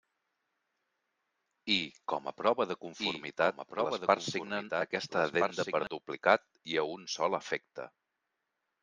I, com a prova de conformitat, les parts signen aquesta Addenda per duplicat i a un sol efecte.